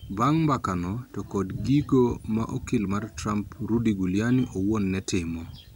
Bang` mbakano to kod gigo ma okil mar Trump Rudy Giuliani owuon ne timo